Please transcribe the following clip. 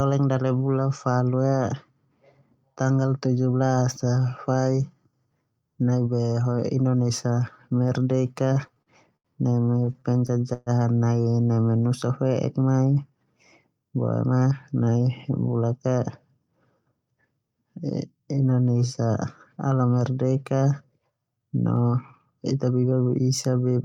dodoleng dale bula falu ia tanggal sanahulu hitu so na faik nai be ho indonesia merdeka neme penjejahan nusa fe'ek mai boema nai bulak ia indonesia ala merdeka no bebas